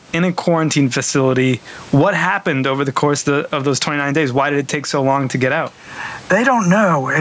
in a quarantine facility what happened over the course of, the, of those 29 days? Why did it take so long to get out? They don't know.